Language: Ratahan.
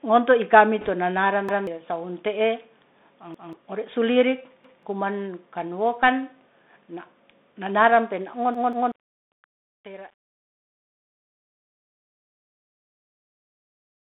ngonto i kami to nanaran pe sa wunte'e, ore su lirik na' kuman kan wokan na', nanawaran pe na ngonto tera